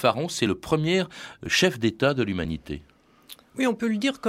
pharaon, c'est le premier chef d'État de l'humanité. Oui, on peut le dire